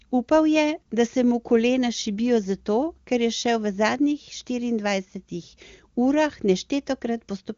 Upal je, da se mu kolena šibijo zato, ker je šel v zadnjih štiriindvajsetih urah neštetokrat po